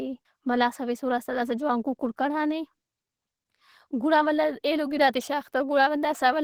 ملاسہ بیس ہُراس تہ داسا جوان ککڑ کڑھانے۔ گڑا ولدا ایلو گڑاتےشاغ تہ۔ گڑا داسا